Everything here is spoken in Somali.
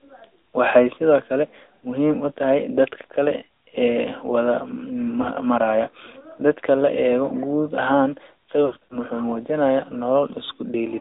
Waxay sidoo kale muhiim u tahay dadka kale ee waddada maraya. Marka la eego guud ahaan, sawirkan wuxuu muujinayaa nolol isku dheelitiran